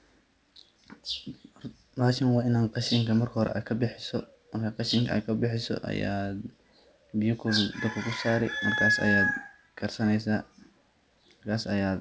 Bahashan wa Ina qashinka marki horay Aa kabixisoh , marka qashinka AA kabixisoh ayat biya kulul daabka sareysah markas ayat karsaneysah sasa Aya